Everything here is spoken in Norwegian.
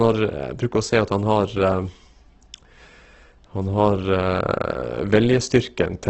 har Jeg bruker å si at han har han har viljestyrken